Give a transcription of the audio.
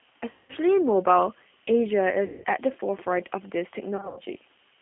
especially in mobile Asia is at the forefront of this technology